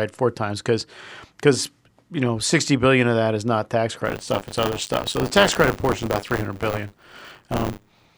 right? Four times because because you know 60 billion of that is not tax credit stuff; it's other stuff. So the tax credit portion is about 300 billion. Um,